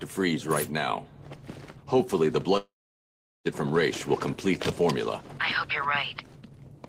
to Freeze right now. Hopefully the blood from Ra's will complete the formula. I hope you're right.